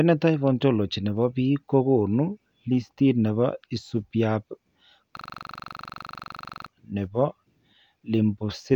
Phenotype Ontology ne po biik ko konu listiit ne isubiap ne po Lymphocytic